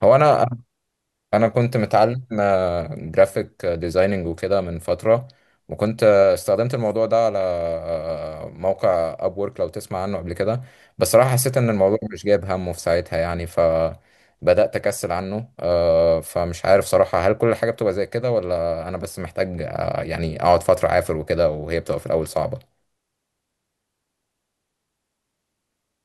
هو انا انا كنت متعلم جرافيك ديزايننج وكده من فتره وكنت آه، استخدمت الموضوع ده على آه، موقع ابورك لو تسمع عنه قبل كده بس صراحه حسيت ان الموضوع مش جايب همه في ساعتها يعني فبدات اكسل عنه آه، فمش عارف صراحه هل كل حاجه بتبقى زي كده ولا انا بس محتاج آه، يعني اقعد فتره عافر وكده وهي بتبقى في الاول صعبه